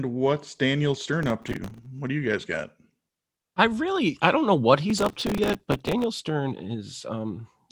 what's Daniel Stern up to? What do you guys got? I really I don't know what he's up to yet, but Daniel Stern is um